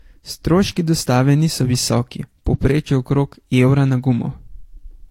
Stroški dostave niso visoki, v povprečju okrog evra na gumo.